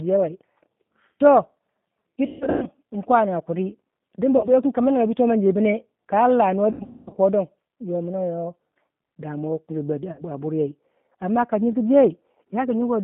jewei toh yito don iko anigya kunni din babwiya wukange kama nigabu ma jyibu ne ka ar la nuwa don ara ko don ya minuyowurei damuwa wungange a buryei amma ka jyigi jei yaku jyigo